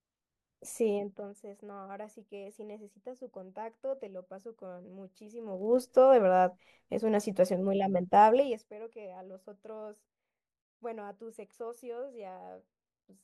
Sí, entonces no, ahora sí que si necesitas su contacto, te lo paso con muchísimo gusto, de verdad, es una situación muy lamentable y espero que a los otros bueno, a tus ex socios y a pues,